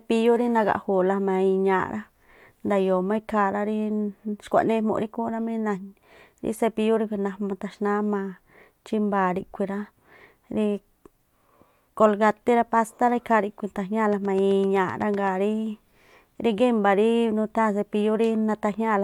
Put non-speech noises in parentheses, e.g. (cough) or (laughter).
sepíllú rí nagaꞌju̱u̱la jmaa iñaaꞌ rá, ndayo̱o̱ má ikhaa rá, xkuaꞌnii ejmu̱ꞌ rí ikhúún rá mí naj rí sepilló ríꞌkhui̱ (unintelligible) mathaxnáá jma̱a chímba̱a̱ ríkhui̱ ráá ríi̱ kolgáté rá pastá rá ikhaa ríꞌkhui̱ ithajñáa̱ jma̱a iñaaꞌ rá. Ngaa̱ ríí, rígá i̱mba̱a̱ rí nutháa̱n sepilló ri nutháa̱n sepilló ri nathajñáa̱la